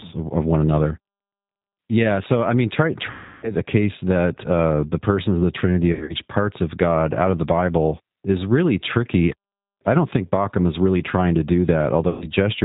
of one another. Yeah, so I mean, try, trying get a case that uh, the persons of the Trinity are each parts of God out of the Bible is really tricky. I don't think Bauckham is really trying to do that, although gestures